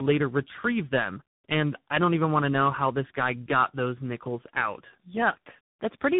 later retrieve them. And I don't even want to know how this guy got those nickels out. Yuck. That's pretty